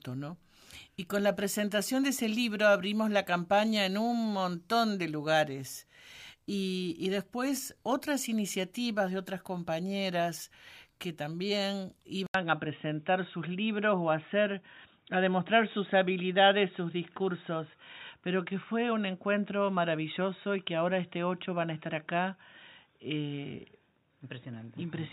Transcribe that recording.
¿no? Y con la presentación de ese libro abrimos la campaña en un montón de lugares. Y, después otras iniciativas de otras compañeras que también iban a presentar sus libros o a hacer a demostrar sus habilidades, sus discursos, pero que fue un encuentro maravilloso y que ahora este ocho van a estar acá. Eh, impresionante.